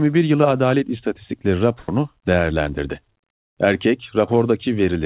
yılı adalet istatistikleri raporunu değerlendirdi. Erkek, rapordaki verileri